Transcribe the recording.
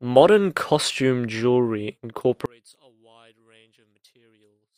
Modern costume jewelry incorporates a wide range of materials.